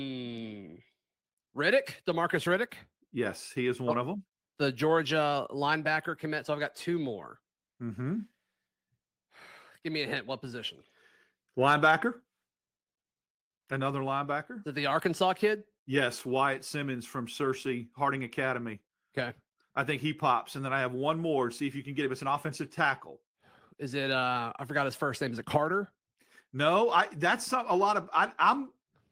Hmm. Riddick, Demarcus Riddick. Yes, he is one oh, of them. The Georgia linebacker commit. So I've got two more. Hmm. Give me a hint. What position? Linebacker. Another linebacker. The, the Arkansas kid? Yes, Wyatt Simmons from Searcy Harding Academy. Okay. I think he pops. And then I have one more. See if you can get it. It's an offensive tackle. Is it uh I forgot his first name. Is it Carter? No, I that's some, a lot of I, I'm